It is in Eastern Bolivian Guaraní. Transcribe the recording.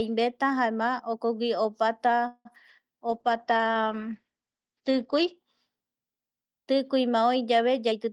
yaimbeta jaema jokogui opata, opata tikui, tikuima oi yave yaitita